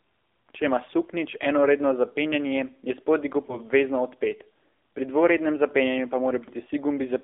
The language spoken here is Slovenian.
Če ima suknjič enoredno zapenjanje, je spodnji gumb obvezno odpet, pri dvorednem zapenjanju pa morajo biti vsi gumbi